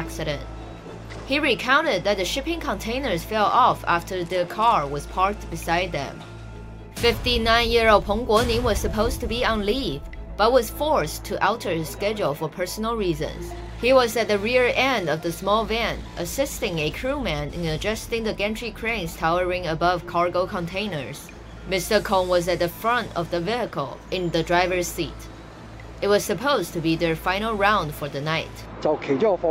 accident. He recounted that the shipping containers fell off after the car was parked beside them. 59-year-old Peng Guoning was supposed to be on leave but was forced to alter his schedule for personal reasons. He was at the rear end of the small van, assisting a crewman in adjusting the gantry cranes towering above cargo containers. Mr. Kong was at the front of the vehicle, in the driver's seat. It was supposed to be their final round for the night. 就其中一個